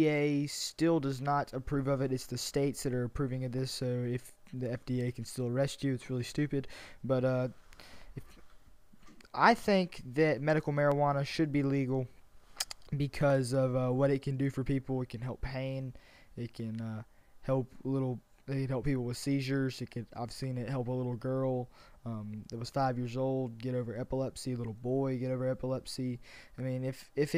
FDA still does not approve of it. It's the states that are approving of this. So if the FDA can still arrest you, it's really stupid. But uh, I think that medical marijuana should be legal because of uh, what it can do for people. It can help pain. It can uh, help little. It can help people with seizures. It could. I've seen it help a little girl um, that was five years old get over epilepsy. A little boy get over epilepsy. I mean, if if